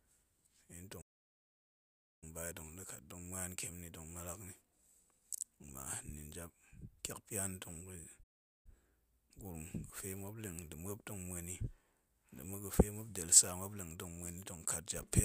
ɗe hen tong ba yi tong da̱kat nni, kuma hen nin jab tyak pya tong pa̱ gurum ga̱fe muop nleng nda̱ muop tong muen yi, nda̱ma̱ ga̱fe muop del tsa muop nleng tong muen yi tong kat jab pe